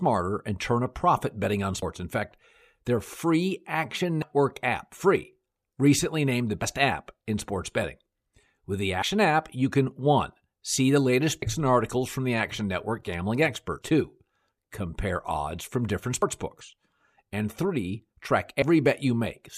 smarter and turn a profit betting on sports. In fact, their free Action Network app, free, recently named the best app in sports betting. With the Action app, you can 1. See the latest picks and articles from the Action Network gambling experts. 2. Compare odds from different sports books. And three, track every bet you make so